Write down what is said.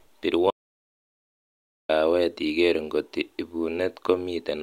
pirwon magawet igeer ng'ot ibunet ko miten